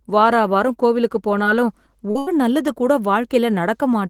வார வாரம் கோவிலுக்கு போனாலும் ஒரு நல்லது கூட வாழ்க்கையில நடக்க